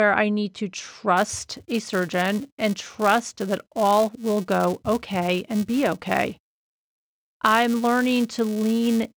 where I need to trust a surgeon and trust that all will go okay and be okay. I'm learning to lean